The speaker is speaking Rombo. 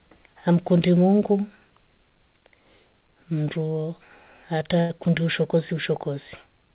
amkunde mungu. mndwo ata kundi ushokozi ushokozi